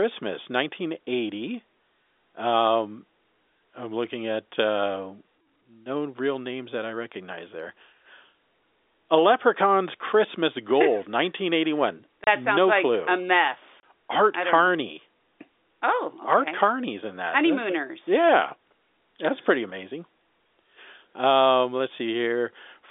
Christmas, 1980. Um, I'm looking at uh, no real names that I recognize there. A Leprechaun's Christmas Gold, 1981. That sounds no like clue. a mess. Art Carney. Oh, okay. Art Carney's in that. Honeymooners. That's, yeah, that's pretty amazing. Um, let's see here.